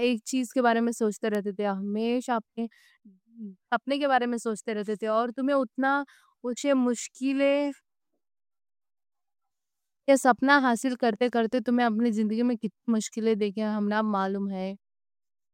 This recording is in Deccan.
ایک چیز کے بارے میں سوچتے رہتے تھے ہمیشہ سپنے کے بارے میں سوچتے رہتے تھے اور تمہیں اتنا کچھ مشکلیں سپنا حاصل کرتے کرتے تمہیں اپنی زندگی میں کتنی مشکلیں دیکھیں ہم نا مالوم ہیں